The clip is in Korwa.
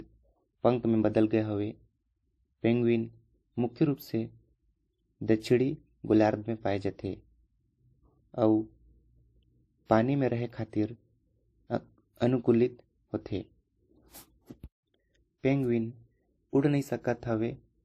पंख म बदल गे हैवे। पेंग्विन मुख्य रूप से दक्षिणी गोलार्ध म पाएं जाते आऊ पानी मे रहे। खातिर अनुकूलित होते पेंग्विन उड़ नई सकत। हवे